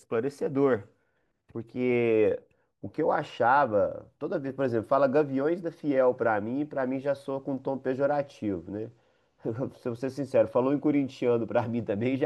esclarecedor, porque o que eu achava, toda vez, por exemplo, fala Gaviões da Fiel pra mim, pra mim já soa com um tom pejorativo, né? Se eu ser sincero, falou em corintiano pra mim também já